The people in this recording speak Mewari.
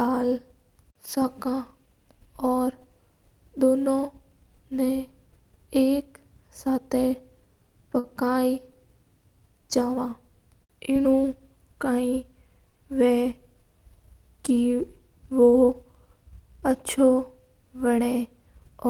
दाल साक एनु आपा डोना ना सा पकि सका औऱ एनु काय हवा का बा